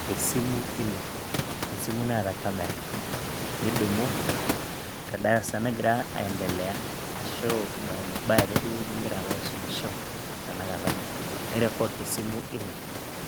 te esimu ino, tesimu naata camera .Nidumu te darasa nagira aendelea ashu embae akeduo ningira alo aisumisho tenakata. Ni record te esimu ino ,